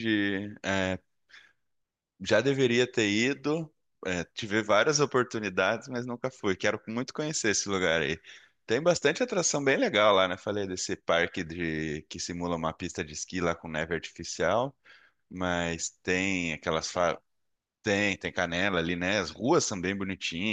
de. é, já deveria ter ido, é, tive várias oportunidades, mas nunca fui. Quero muito conhecer esse lugar aí. Tem bastante atração bem legal lá, né? Falei desse parque de que simula uma pista de esqui lá com neve artificial, mas tem aquelas fa- tem, tem Canela ali, né? As ruas são bem bonitinhas,